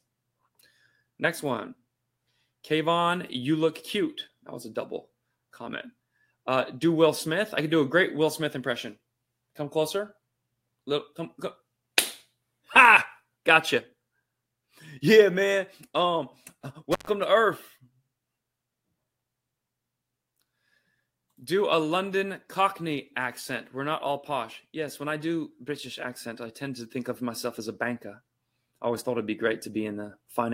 Next one, Kayvon, you look cute. That was a double comment. Uh, do Will Smith? I could do a great Will Smith impression. Come closer. Little, come, come. Ha! Gotcha. Yeah, man. Um, welcome to Earth. Do a London Cockney accent. We're not all posh. Yes, when I do British accent, I tend to think of myself as a banker. I always thought it'd be great to be in the financial